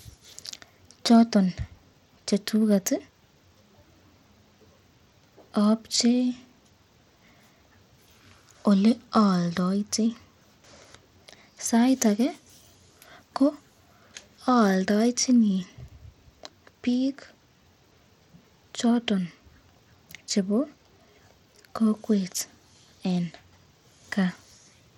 choton chechuket apche oleaaldate, sait ake ko aaldachini bik choton chebo kokwet eng kaa